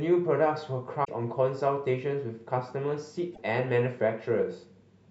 new products were crafted on consultations with customers seat and manufacturers